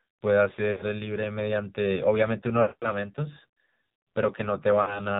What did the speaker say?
puedas ser libre mediante, obviamente, unos reglamentos, pero que no te van